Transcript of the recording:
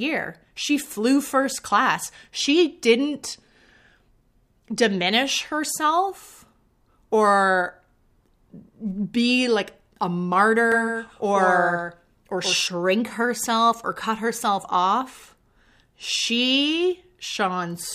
year. She flew first class. She didn't diminish herself or be like a martyr or or shrink herself or cut herself off. She shone